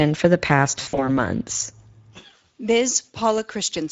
for the past four months. Ms. Paula Christensen,